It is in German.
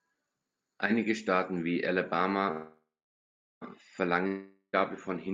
Einige Staaten wie Alabama verlangen Angabe von